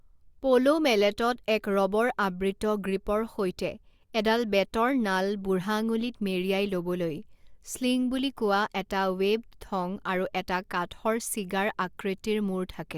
প'ল' মেলেটত এক ৰবৰ আবৃত গ্ৰিপৰ সৈতে এডাল বেতৰ নাল বুঢ়া আঙুলিত মেৰিয়াই ল'বলৈ স্লিং বুলি কোৱা এটা ৱেবড থং আৰু এটা কাঠৰ চিগাৰ আকৃতিৰ মূৰ থাকে।